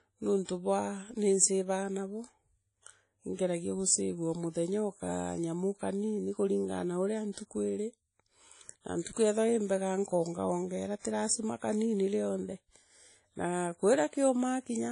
nontu bwa nisevaa robo. ningeregia kusave o muthenya kanyamu kanini kuringana o na urea ntuntu yeethirwa in mboga nkoongaongera ti lasima kanini reothe. Na kwireo kiumaa nkinya